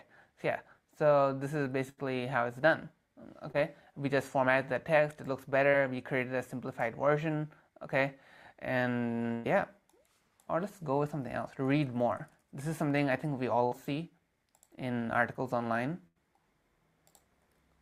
so yeah, so this is basically how it's done. Okay, we just formatted the text, it looks better. We created a simplified version. Okay, and yeah, or let's go with something else. Read more. This is something I think we all see in articles online